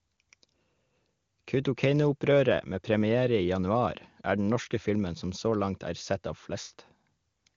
Kautokeinoopprøret, med première i januar, er den norske filmen som så langt er sett av flest.